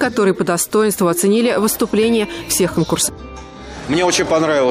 которые по достоинству оценили выступление всех конкурсантов. Мне очень понравилось